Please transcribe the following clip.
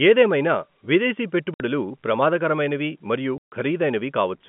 ఏదేమైనా, విదేశీ పెట్టుబడులు ప్రమాదకరమైనవి మరియు ఖరీదైనవి కావచ్చు.